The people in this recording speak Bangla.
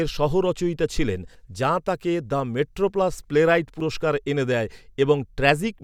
সহ রচয়িতা ছিলেন, যা তাঁকে দ্য মেট্রোপ্লাস প্লেরাইট পুরস্কার এনে দেয় এবং ট্র্যাজিকমেডি